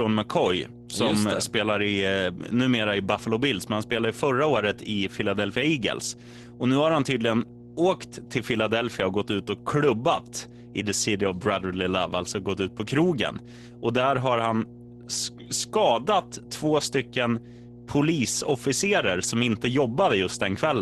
McCoy, som spelar i, eh, numera i Buffalo Bills, men han spelade förra året i Philadelphia Eagles. Och nu har han tydligen åkt till Philadelphia och gått ut och klubbat i the city of brotherly love, alltså gått ut på krogen. Och där har han skadat två stycken polisofficerer som inte jobbade just den kvällen,